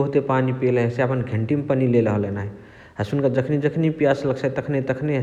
बहुते बहुते पानी पिअलही नाही । हसे यापन घेन्टियामा पनिया लेले हलही नाही । हसे हुन्क जखानेए जखानेए पियास लगसाइ तखानेए तखानेए